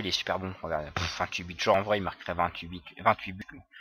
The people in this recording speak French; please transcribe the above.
il est super bon. Regarde, 28 buts. vrai, il marquerait 28 buts. 28 buts.